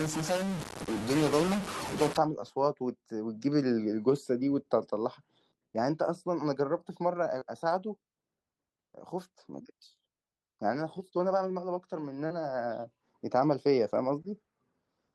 مثلا والدنيا ضلمه وتقعد تعمل اصوات وت... وتجيب الجثه دي وتطلعها يعني انت اصلا انا جربت في مره أ- اساعده خفت ما جبتش يعني انا خفت وانا بعمل مقلب اكتر من ان انا يتعمل فيا فاهم قصدي؟